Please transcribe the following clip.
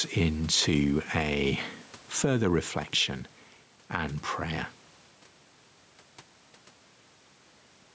into a further reflection and prayer.